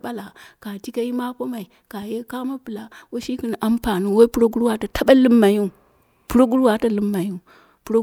ɓala ka tike yim apomai ka ye kamo pla woshi gin ampaniu. Woi puroguru ate ta be limmaiyu, puroguru wate lini maiyu.